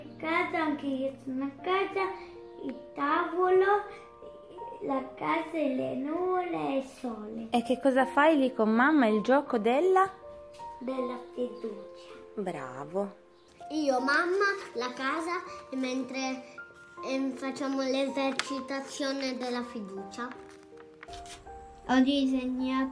casa, anche io sono a casa, il tavolo, la casa e le nuvole e il sole. E che cosa fai lì con mamma? Il gioco della? Della fiducia. Bravo. Io, mamma, la casa, e mentre facciamo l'esercitazione della fiducia. Ho disegnato